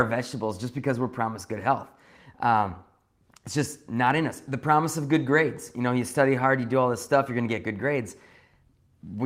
vegetables just because we're promised good health. Um, it's just not in us. The promise of good grades. You know, you study hard, you do all this stuff, you're going to get good grades. We